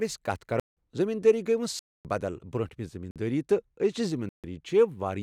أسۍ کتھ کرو، زٔمیٖندٲری گٔیہ وٕنۍ سٲرٕے بدل برٛوٗنٹھمہِ زٔمیٖندٲری تہٕ أزۍچہِ زٔمیٖندٲری چھِ واریاہ